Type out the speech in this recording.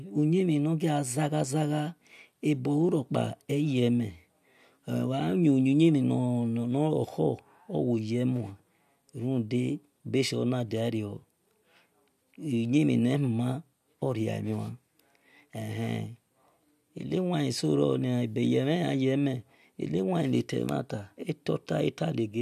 mhin no dia zagha-zaghu ebolurikpa eyemhe ogha yi uyimhi nor olokho emhon wo ye-muo runde uyin-mhin ne yuma oria mhiua ehel enewae eso roni ebe yemhen yeme ne temhanta etota etalegiola